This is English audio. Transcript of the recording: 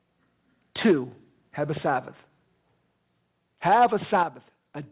Two, have a Sabbath. Have a Sabbath, a